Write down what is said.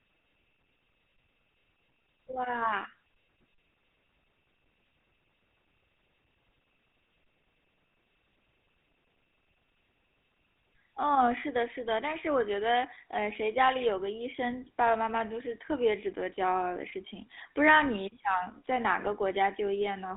哇，嗯，是的，是的，但是我觉得，呃，谁家里有个医生，爸爸妈妈都是特别值得骄傲的事情。不知道你想在哪个国家就业呢？